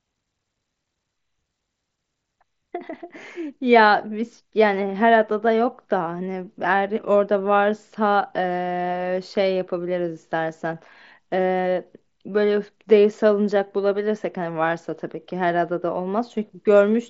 Ya biz yani her adada yok da hani eğer orada varsa eee, şey yapabiliriz istersen. Eee, böyle dev salıncak bulabilirsek hani varsa tabii ki her adada olmaz. Çünkü görmüştüm